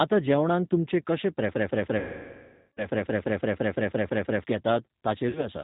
आतां जेवणांत तुमचें कशें घेतात ताचेरूय आसा